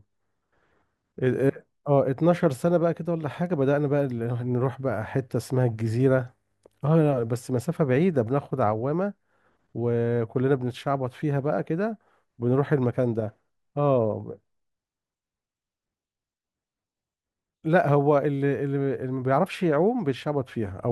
ال- ال- اه 12 سنة بقى كده ولا حاجة بدأنا بقى ال- نروح بقى حتة اسمها الجزيرة اه لا بس مسافة بعيدة بناخد عوامة وكلنا بنتشعبط فيها بقى كده بنروح المكان ده اه لا هو اللي اللي اللي ما بيعرفش يعوم بيتشعبط فيها او